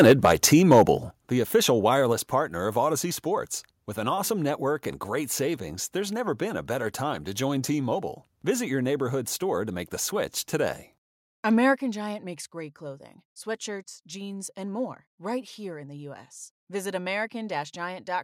by T Mobile, the official wireless partner of Odyssey Sports. With an awesome network and great savings, there's never been a better time to join T Mobile. Visit your neighborhood store to make the switch today. American Giant makes great clothing, sweatshirts, jeans, and more right here in the U.S. Visit American Giant.com